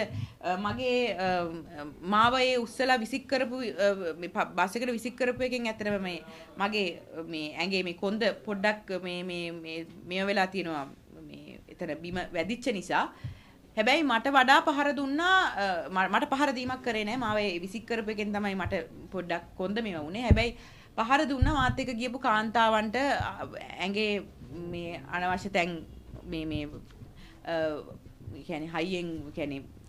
මගේ මාව ඒ උස්සලා විසික් කරපු බස් එකට විසික් කරපු එකෙන් ඇත්තටම මේ මගේ මේ ඇඟේ මේ කොන්ද පොඩ්ඩක් මේ මේ මේ මේ වෙලා තියෙනවා මේ එතන බිම වැදිච්ච නිසා හැබැයි මට වඩා පහර දුන්නා මට පහර දීමක් කරේ නෑ මාව ඒ විසික් කරපු එකෙන් තමයි මට පොඩ්ඩක් කොන්ද මේවා වුනේ හැබැයි පහර දුන්නා මාත් එක්ක ගියපු කාන්තාවන්ට ඇඟේ මේ අනවශ්‍ය තැන් මේ මේ ැන හයියෙන් කැනෙ